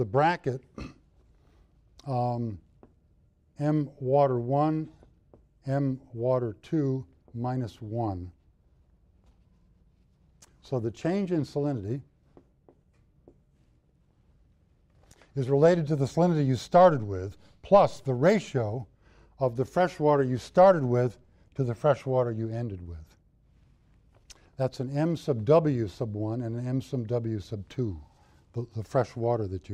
the bracket um, m water 1, m water 2 minus 1. So the change in salinity is related to the salinity you started with plus the ratio of the fresh water you started with to the fresh water you ended with. That's an m sub w sub 1 and an m sub w sub 2, the, the fresh water that you